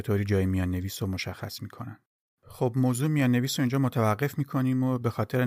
چطوری جای میان نویس رو مشخص میکنن. خب موضوع میان نویس رو اینجا متوقف میکنیم و به خاطر